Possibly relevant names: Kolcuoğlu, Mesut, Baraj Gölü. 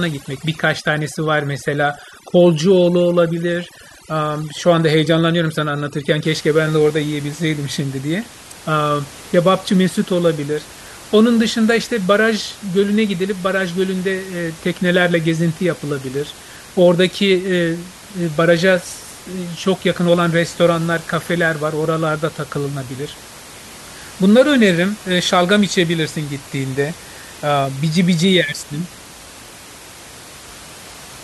gitmek. Birkaç tanesi var mesela Kolcuoğlu olabilir. Am, şu anda heyecanlanıyorum sana anlatırken keşke ben de orada yiyebilseydim şimdi diye. Am, kebapçı Mesut olabilir. Onun dışında işte Baraj Gölü'ne gidilip Baraj Gölü'nde e, teknelerle gezinti yapılabilir. Oradaki e, e, Baraja e, çok yakın olan restoranlar, kafeler var. Oralarda takılınabilir. Bunları öneririm. E, Şalgam içebilirsin gittiğinde. Aa, Bici bici yersin.